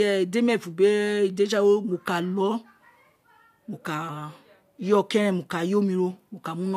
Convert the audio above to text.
ideine fun biri origho eja we wo ka lo, wo ka yo. Keren wo kayo omiro mo ka mu ni ino